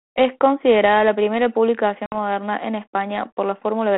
Es considerada la primera publicación moderna en España por la fórmula